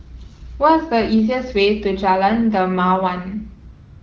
what is the easiest way to Jalan Dermawan